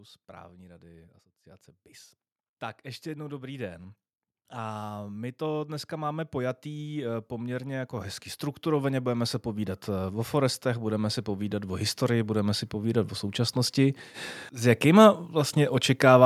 správní rady asociace BIS. Tak ještě jednou dobrý den. A my to dneska máme pojatý eh, poměrně jako hezky strukturovaně, budeme se povídat eh, o forestech, budeme si povídat o historii, budeme si povídat o současnosti. S jakýma vlastně očekáváním